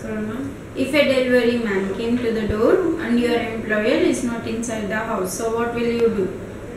Sorry ma'am? If a delivery man came to the door and your employer is not inside the house, so what will you do?